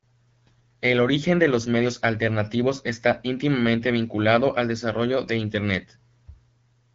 El origen de los medios alternativos está íntimamente vinculado al desarrollo de Internet.